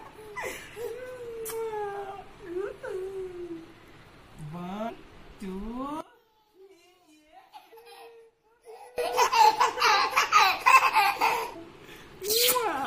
two,